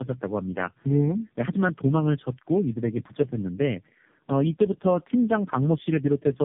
찾았다고 합니다. 예. 예. 하지만 도망을 쳤고 이들에게 붙잡혔는데 어, 이때부터 팀장 박모 씨를 비롯해서